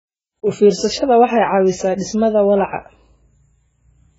U-fiirsashadu waxay caawisaa dhimista walaaca.